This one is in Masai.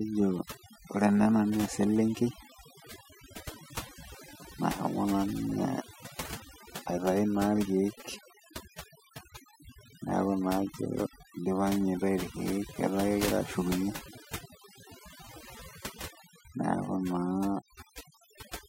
atejo ore ena naa eselenkei nashomo naa ninye aitayu irkeek, neku naa idipa ninye aitayu irkeek, etaa kegira ashukunye Neeku naa,